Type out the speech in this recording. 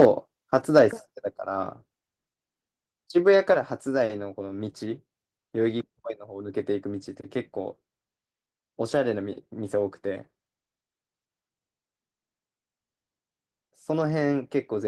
と初台住んでたから、渋谷から初台のこの道、代々木公園の方を抜けていく道って結構おしゃれなみ店多くて、その辺結構全